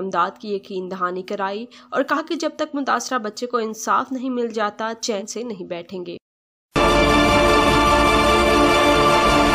अमदाद की यकीन दहानी कराई और कहा कि जब तक मुतासरा बच्चे को इंसाफ नहीं मिल जाता चैन से नहीं बैठेंगे